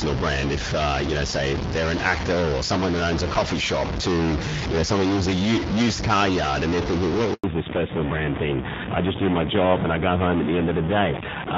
brand? If uh, you know, say they're an actor or someone that owns a coffee shop, to you know, someone uses a used car yard, and they're thinking, what what is this personal brand thing? I just do my job and I go home at the end of the day.